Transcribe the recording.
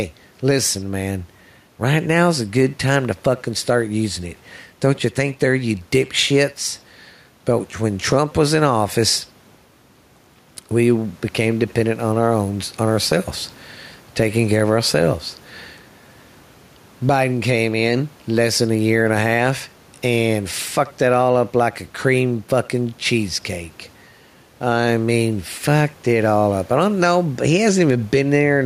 listen, man. Right now is a good time to fucking start using it. Don't you think they're you dipshits? But when Trump was in office, we became dependent on our own on ourselves, taking care of ourselves. Biden came in less than a year and a half and fucked that all up like a cream fucking cheesecake. I mean, fucked it all up. I don't know. He hasn't even been there